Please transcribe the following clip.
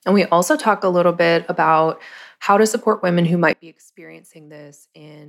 And we also talk a little bit about how to support women who might be experiencing this in